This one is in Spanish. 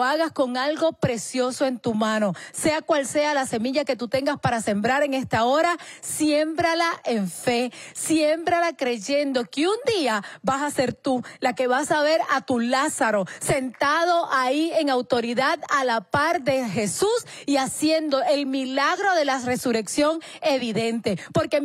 hagas con algo precioso en tu mano. Sea cual sea la semilla que tú tengas para sembrar en esta hora, siémbrala en fe, siémbrala creyendo que un día vas a ser tú la que vas a ver a tu Lázaro sentado ahí en autoridad a la par de Jesús y haciendo el milagro de la resurrección evidente. Porque